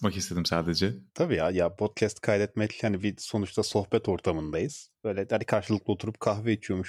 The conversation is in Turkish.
istedim sadece. Tabii ya ya podcast kaydetmek yani bir sonuçta sohbet ortamındayız. Böyle hani karşılıklı oturup kahve içiyormuşuz